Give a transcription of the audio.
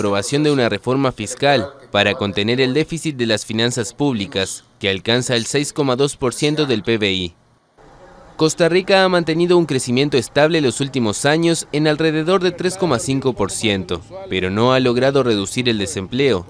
aprobación de una reforma fiscal para contener el déficit de las finanzas públicas, que alcanza el 6,2% del PBI. Costa Rica ha mantenido un crecimiento estable los últimos años en alrededor de 3,5%, pero no ha logrado reducir el desempleo